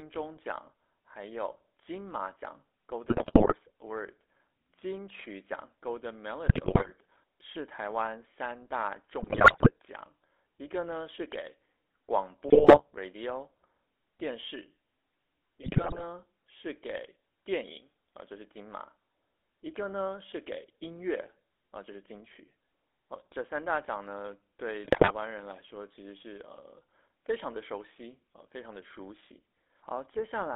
钟奖，还有金马奖 （Golden Horse Award）、金曲奖 （Golden Melody Award） 是台湾三大重要的奖。一个呢是给广播 （Radio）、电视；一个呢是给电影啊，这是金马；一个呢是给音乐啊，这是金曲。哦，这三大奖呢，对台湾人来说其实是呃非常的熟悉啊，非常的熟悉。好，接下